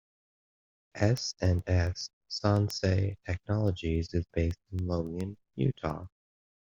S and S - Sansei Technologies is based in Logan, Utah.